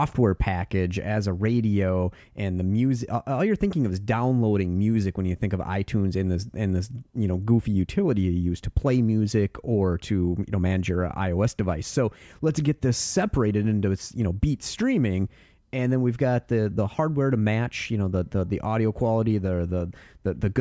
software package as a radio, and the music. All you're thinking of is downloading music when you think of iTunes and this and this you know goofy utility you use to play music or or to you know manage your iOS device. So let's get this separated into you know beat streaming and then we've got the the hardware to match you know the the, the audio quality the, the, the the good